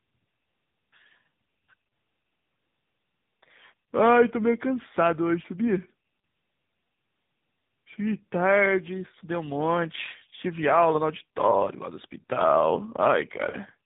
Ai, tô meio cansado hoje, sabia? Cheguei tarde, estudei um monte, tive aula no auditório lá do hospital. Ai, cara,